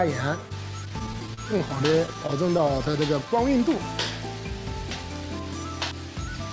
盐，更好的保证到它这个光韵度。